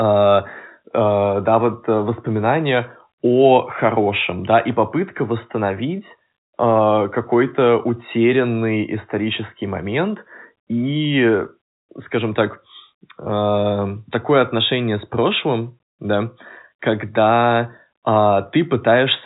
э, да, вот э, воспоминания о хорошем, да, и попытка восстановить э, какой-то утерянный исторический момент и, скажем так, э, такое отношение с прошлым, да, э, когда а, ты пытаешься